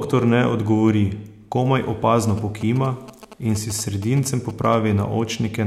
Doktor ne odgovori, komaj opazno pokima in si s sredincem popravi naočnike